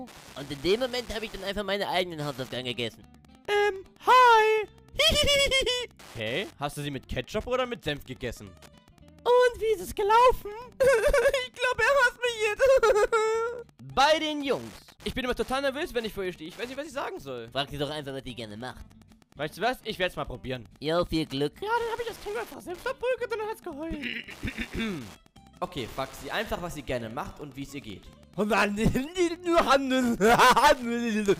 Und in dem Moment habe ich dann einfach meine eigenen Hausaufgaben gegessen. Ähm, hi. okay, hast du sie mit Ketchup oder mit Senf gegessen? Und wie ist es gelaufen? ich glaube, er hasst mich jetzt. Bei den Jungs. Ich bin immer total nervös, wenn ich vor ihr stehe. Ich weiß nicht, was ich sagen soll. Frag sie doch einfach, was sie gerne macht. Weißt du was? Ich werde es mal probieren. Jo, viel Glück. Ja, dann habe ich das Känguru einfach selbst verprügelt und dann hat es geheult. okay, fuck sie einfach, was sie gerne macht und wie es ihr geht.